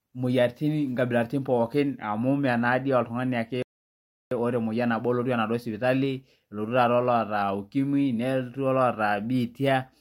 nkabilaitin pooki amu meoltungani oishiunye me oltungani obo olotu emaduo sipitali elotu olaata biitia